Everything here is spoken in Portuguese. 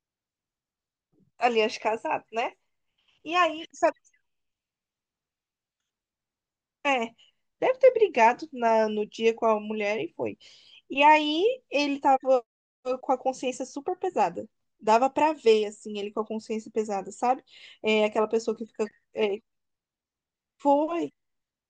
Aliança de casado, né? E aí, sabe, é, deve ter brigado na, no dia com a mulher e foi. E aí ele tava com a consciência super pesada. Dava pra ver, assim, ele com a consciência pesada, sabe? É aquela pessoa que fica. é, foi.